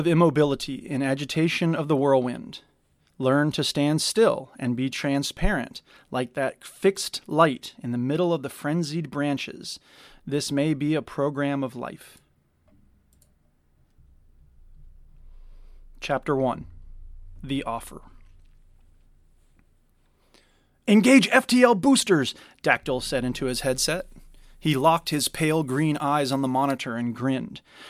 of immobility in agitation of the whirlwind, Learn to stand still and be transparent, like that fixed light in the middle of the frenzied branches. This may be a program of life. Chapter 1 The Offer Engage FTL boosters, Dactyl said into his headset. He locked his pale green eyes on the monitor and grinned.